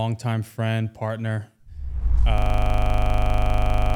longtime friend, partner.